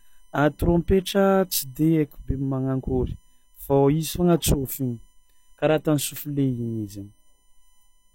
A trômpetra tsy de haiko be magnakôry fao izy foagna tsôfiny karaha ta ny sofle igny izy.